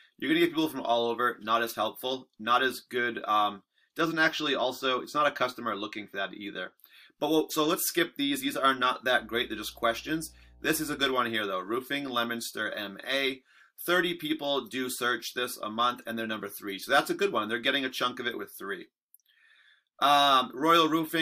you're gonna get people from all over. Not as helpful, not as good. Um, doesn't actually also it's not a customer looking for that either. But we'll, so let's skip these. These are not that great. They're just questions. This is a good one here though. Roofing Leominster MA. 30 people do search this a month and they're number three. So that's a good one. They're getting a chunk of it with three. Um, Royal Roofing,